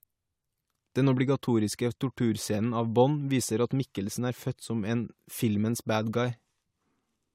Den obligatoriske torturscenen av Bond viser at Mikkelsen er født som en filmens «bad guy».